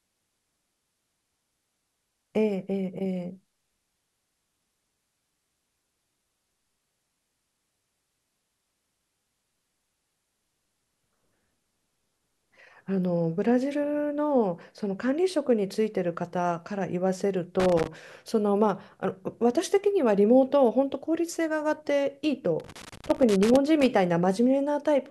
ええええええあのブラジルの、その管理職についてる方から言わせるとその、まあ、あの私的にはリモート本当効率性が上がっていいと特に日本人みたいな真面目なタイプ